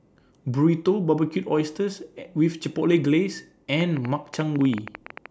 Burrito Barbecued Oysters and with Chipotle Glaze and Makchang Gui